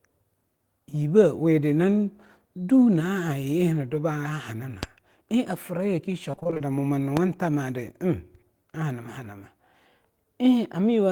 yibea wid a na duna'a aye eing haduba ahanana, afra yeke shwakolida mo mnyuwan tamada emm a hanmahanama, eing